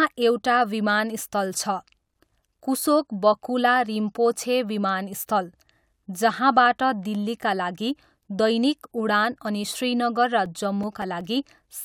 एउटा विमानस्थल छ, कुसोक बकुला रिम्पोछे विमानस्थल, जहाँबाट दिल्लीका लागि दैनिक उडान अनि श्रीनगर र जम्मूका लागि